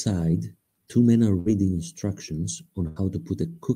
outside, two men are reading instructions on how to put a